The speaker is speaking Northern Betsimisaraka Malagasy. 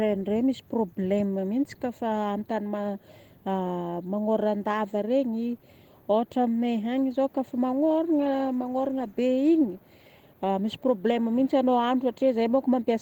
ndraindray misy problème mihitsy kafa amin'ny tany ma- magnoran-dava regny. Ôhatra aminay agny zao kafa magnôragna, magnôragna be igny, misy problème mihitsy anao hahandro satria zahay boko mampiasa